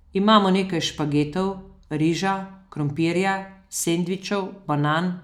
Imamo nekaj špagetov, riža, krompirja, sendvičev, banan,